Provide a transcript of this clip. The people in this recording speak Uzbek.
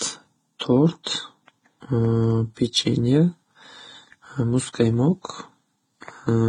to'rt, pecheniya, muzqaymoq,